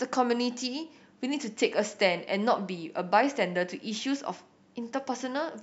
a community we need to take a stand and not be a bystander to issues of interpersonal